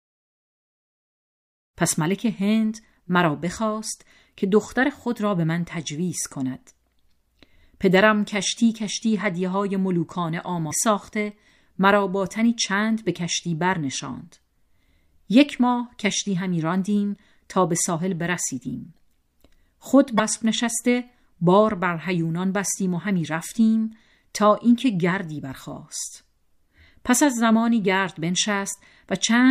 اقالیم شد پس ملک هند مرا بخواست که دختر خود را به من تجویز کند پدرم کشتی کشتی هدیه های ملوکانه آماده ساخته مرا با تنی چند به کشتی برنشاند یک ماه کشتی همی راندیم تا به ساحل برسیدیم خود اسب نشسته بار بر حیونان بستیم و همی رفتیم تا اینکه گردی برخاست پس از زمانی گرد بنشست و چند